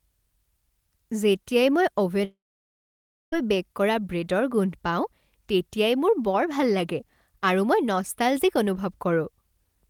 যেতিয়াই মই অ'ভেনৰ বে'ক কৰা ব্ৰেডৰ গোন্ধ পাওঁ তেতিয়াই মোৰ বৰ ভাল লাগে আৰু মই নষ্টালজিক অনুভৱ কৰোঁ।